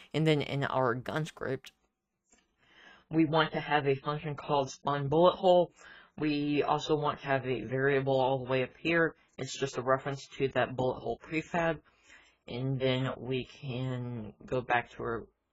And then in our gun script, we want to have a function called spawn bullet hole. We also want to have a variable all the way up here it's just a reference to that bullet hole prefab. And then we can go back to our